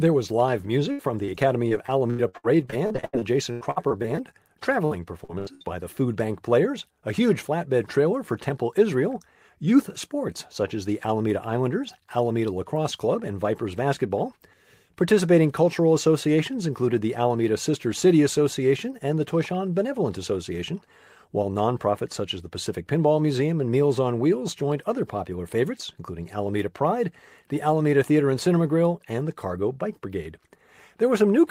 There was live music from the Academy of Alameda Parade Band and the Jason Cropper Band, traveling performances by the Food Bank Players, a huge flatbed trailer for Temple Israel, youth sports such as the Alameda Islanders, Alameda Lacrosse Club, and Vipers Basketball. Participating cultural associations included the Alameda Sister City Association and the Toshan Benevolent Association, while nonprofits such as the Pacific Pinball Museum and Meals on Wheels joined other popular favorites, including Alameda Pride, the Alameda Theater and Cinema Grill, and the Cargo Bike Brigade. There were some